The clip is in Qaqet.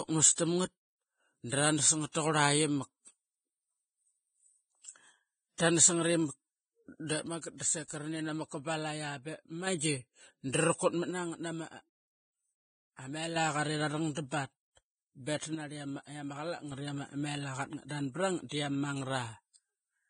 rokmastam ngat dranas ngat taqurla i mak, tanas ngat i mak dep magat da seka ranin ama kabalayi bep ma maigi dra kut mat nangat nama amelaqat era rangdambat be tanarli ama qalak ngat ea melaqat ngatdan pra ngat dia ma mangara.